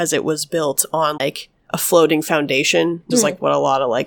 it was built on like a floating foundation, is mm. like what a lot of like